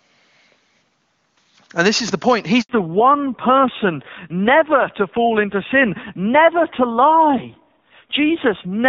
And this is the point. He's the one person never to fall into sin, never to lie. Jesus